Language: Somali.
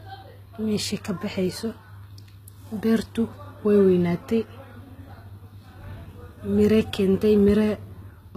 mesha kabaxeyso, berto way weynati mira ay kenti mira